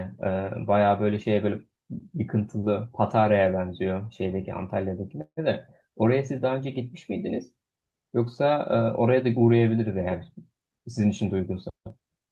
E, bayağı böyle şeye böyle yıkıntılı Patara'ya benziyor şeydeki Antalya'dakine de. Oraya siz daha önce gitmiş miydiniz? Yoksa e, oraya da uğrayabiliriz eğer sizin için de uygunsa.